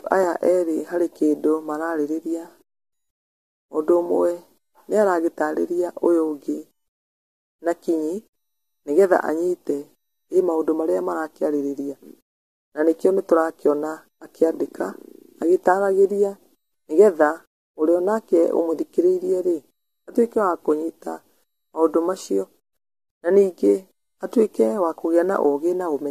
aya erĩ harĩ kĩndũ mararĩrĩria. Mũndũ ũmwe nĩaragĩtarĩria ũyũ ũngĩ na kinyi nĩgetha anyite ĩ maũndũ marĩa marakĩarĩrĩria. Na nĩkĩo nĩtũrakĩona akĩandĩka agĩtaragĩria nĩgetha ũrĩa onake ũmũthikĩrĩirie-rĩ atuĩke wa kũnyita maũndũ macio, na ningĩ atuĩke wa kũgĩa na ũgĩ na